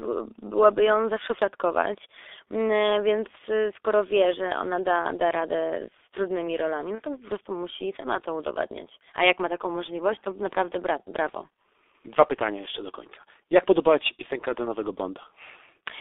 byłoby ją zawsze y, mm, więc y, skoro wie, że ona da, da radę z trudnymi rolami, no to po prostu musi sama to udowadniać. A jak ma taką możliwość, to naprawdę bra brawo. Dwa pytania jeszcze do końca. Jak podobała Ci się pisenka do nowego Bonda?